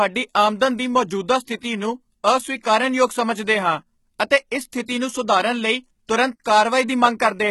ਤੁਹਾਡੀ ਆਮਦਨ ਦੀ ਮੌਜੂਦਾ ਸਥਿਤੀ ਨੂੰ ਅਸਵੀਕਾਰਨਯੋਗ ਸਮਝਦੇ ਹਾਂ ਅਤੇ ਇਸ ਸਥਿਤੀ ਨੂੰ ਸੁਧਾਰਨ ਲਈ ਤੁਰੰਤ ਕਾਰਵਾਈ ਦੀ ਮੰਗ ਕਰਦੇ